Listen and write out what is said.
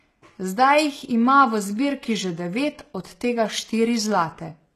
Zdaj jih ima v zbirki že devet, od tega štiri zlate.